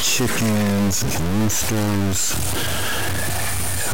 chickens and roosters. I've